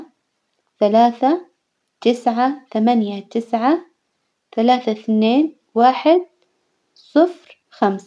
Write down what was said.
ثلاثة، تسعة، ثمانية، تسعة، ثلاثة، اثنين، واحد، صفر، خمسة.